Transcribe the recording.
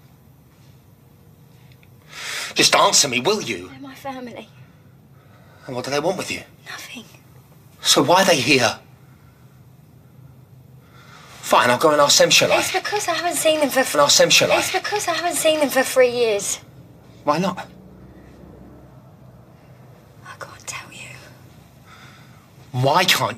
Just answer me, will you? They're my family. And what do they want with you? Nothing. So why are they here? Fine, I'll go and ask them, shall I? It's because I haven't seen them for three years. Why not? I can't tell you. Why can't